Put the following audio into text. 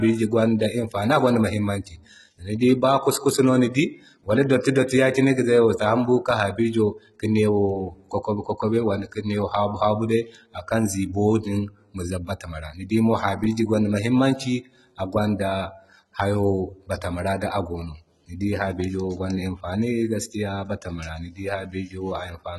habirji gwand imfani agwanda muhimmanci. Ni dii ba day kusa-kusa no ni di wala datti-datti yakine niga ne ima sambu ki kaa habirjo ki newo kwakwabe day yakine wala ki newo habu habu day yakine akan zibo din ma zabu batama ra. Ni dii mo habirji gwand muhimmanci agwanda hayo batama ra da gono, ni dii habirji wo agwanda imfani gaskiya batama ra, ni dii habirji wo a imfano